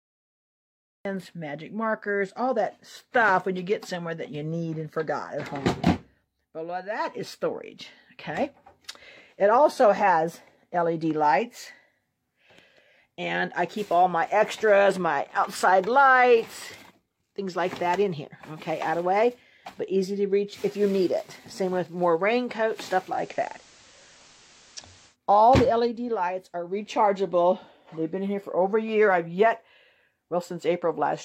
pins, magic markers, all that stuff when you get somewhere that you need and forgot at home. Below that is storage, okay? It also has LED lights. And I keep all my extras, my outside lights, things like that in here. Okay, out of way, but easy to reach if you need it. Same with more raincoat, stuff like that. All the LED lights are rechargeable. They've been in here for over a year. I've yet, well, since April of last